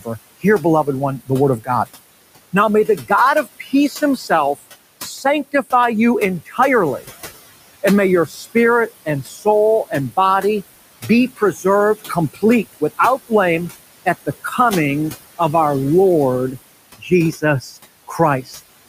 Hear, beloved one, the word of God. Now may the God of peace himself sanctify you entirely, and may your spirit and soul and body be preserved complete without blame at the coming of our Lord Jesus Christ.